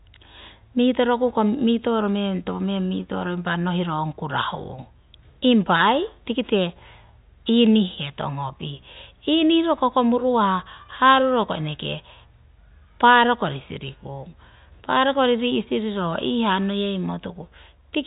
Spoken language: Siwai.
Mitoroku topomeng mitoro impa nohiro ong kurahung impa aii tikite inihihetong ho pih, haruroko ho muruwah hoyori parokori sirikung, parokori rii' siriro ho iihaa neyeumo. tuku. Tiki